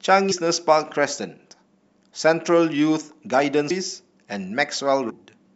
Changi Business Park Crescent Central Youth Guidance Office and Maxwell Road